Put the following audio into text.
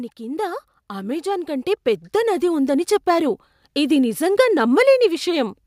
కింద అమెజాన్ కంటే పెద్ద నది ఉందని చెప్పారు. ఇది నిజంగా నమ్మలేని విషయం!